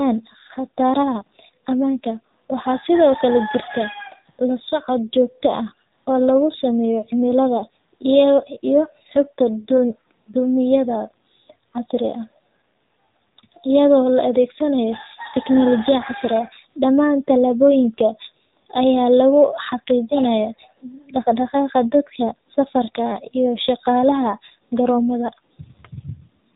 khataraha ammaanka. Waxaa sidoo kale jirta la socod joogto ah oo lagu sameeyo cimilada iyo xogta duulimaadyada, iyadoo la adeegsanayo tiknoolajiyad casri ah. Dhammaan tallaabooyinkan ayaa lagu xaqiijinayaa badqabka dadka safarka ah iyo shaqaalaha garoommada.